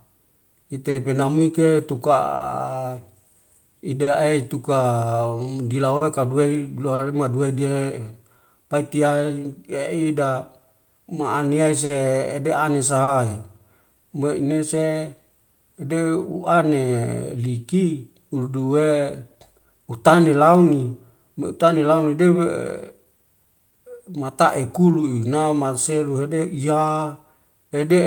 ite penamuike tuka idaei tuka dilaweka duei dualuma duwei die'e paitia'i eida maaniai se'ede ane sahae, me enese ede uane liki uduwe utani launi meutani launi debe matai kulu ina maselu hedei ya ede'e